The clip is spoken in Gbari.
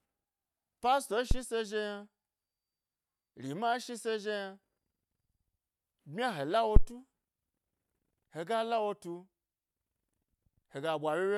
Pastor wo shi se zhi yna, rima shi se zhi yna, bmya he lawotu, hega lawo tu hega ɓwa wyewye